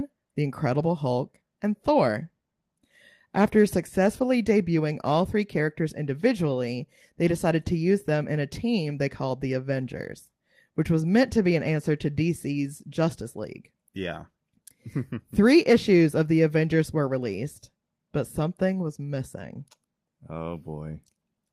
The Incredible Hulk, and Thor. After successfully debuting all three characters individually, they decided to use them in a team they called the Avengers, which was meant to be an answer to DC's Justice League. Yeah. three issues of the Avengers were released, but something was missing. Oh boy.